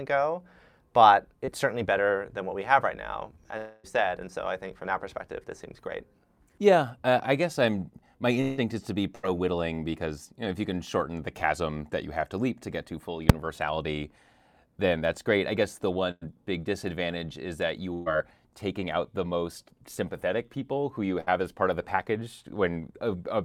to go, but it's certainly better than what we have right now, as said. And so I think from that perspective, this seems great. Yeah, uh, I guess I'm. My instinct is to be pro whittling because you know, if you can shorten the chasm that you have to leap to get to full universality, then that's great. I guess the one big disadvantage is that you are taking out the most sympathetic people who you have as part of the package. When a, a,